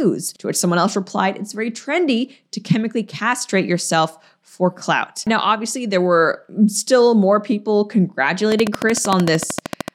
To which someone else replied, it's very trendy to chemically castrate yourself for clout. Now, obviously, there were still more people congratulating Chris on this